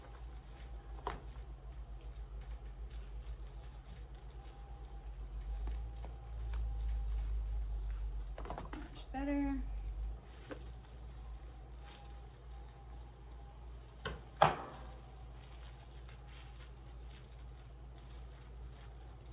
Much better.